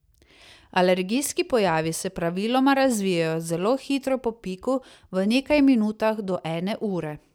Alergijski pojavi se praviloma razvijejo zelo hitro po piku, v nekaj minutah do ene ure.